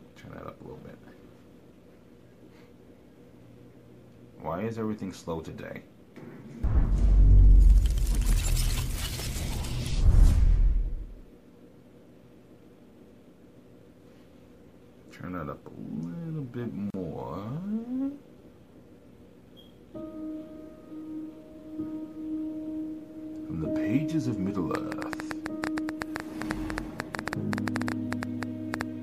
Turn that up a little bit. Why is everything slow today? Turn that up a little bit more. ages of Middle-earth.